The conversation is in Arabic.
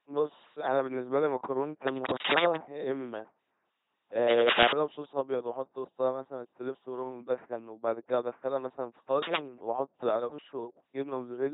بص انا بالنسبه لي مكرونتي المفضله يا اما أه بعملها بصوص ابيض واحط وسطها مثلا ستريبس ورومي مدخن وبعد كده ادخلها مثلا في طاجن واحط على وشه جبنه موزاريلا